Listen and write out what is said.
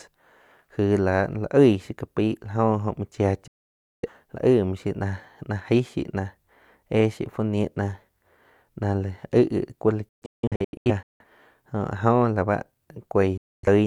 tzáh gí lah la oig gi shiu ka pai jla jo oh muoh chia cha la oig nui shiu ná eig shiu, éh shiu fu ní nah li aeig gíh ku la chiuh jé yiáh jo áh jo la cuoig loig